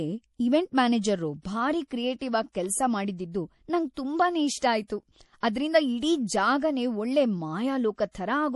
event ಮ್ಯಾನೇಜರ್ರು ಭಾರಿ creative ಆಗ್‌ ಕೆಲ್ಸ ಮಾಡಿದ್ದಿದ್ದು ನಂಗ್‌ ತುಂಬಾನೇ ಇಷ್ಟ ಆಯ್ತು, ಅದ್ರಿಂದ ಇಡೀ ಜಾಗನೇ ಒಳ್ಳೆ ಮಾಯಾಲೋಕದ್‌ ಥರ